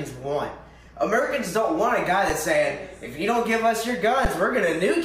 want. Americans don't want a guy that's saying, if you don't give us your guns, we're going to nuke